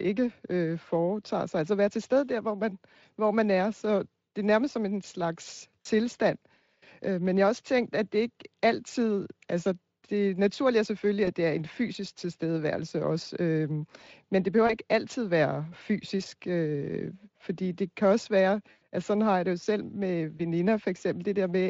ikke øh, foretager sig. Altså være til stede der, hvor man, hvor man er. Så det er nærmest som en slags tilstand. Øh, men jeg har også tænkt, at det ikke altid... Altså, det naturlige er selvfølgelig, at det er en fysisk tilstedeværelse også. Øh, men det behøver ikke altid være fysisk, øh, fordi det kan også være, at sådan har jeg det jo selv med veninder for eksempel, det der med,